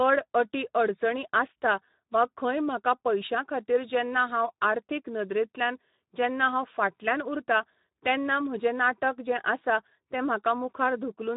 अड अटी अडचणी आसता वा खंय म्हाका पयशां खातीर जेन्ना हांव आर्थिक नदरेंतल्यान जेन्ना हांव फाटल्यान उरता तेन्ना म्हजें नाटक जे आसा ते म्हाका मुखार धुकलून